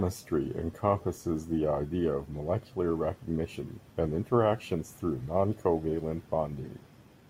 chemistry encompasses the idea of molecular recognition and interactions through noncovalent bonding.